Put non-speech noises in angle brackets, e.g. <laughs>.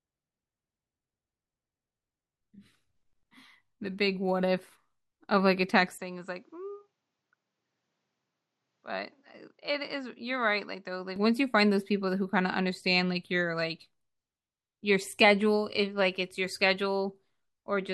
<laughs> the big what if of like a text thing is like, mm, but it is, you're right, like though, like once you find those people who kind of understand like your like your schedule, if like it's your schedule or just